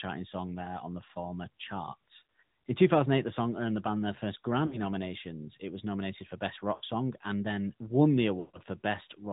charting song there on the former chart. In 2008, the song earned the band their first Grammy nominations. It was nominated for Best Rock Song and then won the award for Best